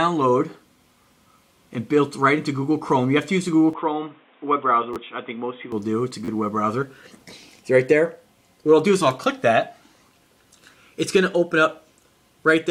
download and built right into Google Chrome. You have to use the Google Chrome web browser, which I think most people do. It's a good web browser. It's right there. What I'll do is I'll click that. It's going to open up right